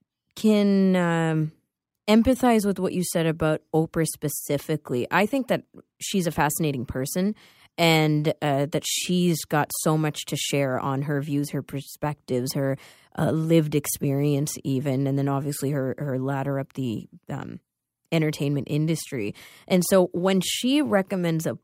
can um, empathize with what you said about Oprah specifically. I think that she's a fascinating person and uh, that she's got so much to share on her views, her perspectives, her uh, lived experience, even, and then obviously her her ladder up the um, entertainment industry. And so when she recommends a